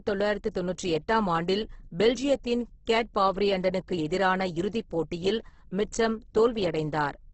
தொள்ளாயிரத்து தொண்ணூற்றி எட்டாம் ஆண்டில் பெல்ஜியத்தின் கேட்பாவ்ரியண்டனுக்கு எதிரான இறுதிப் போட்டியில் மிட்சம் தோல்வியடைந்தார்.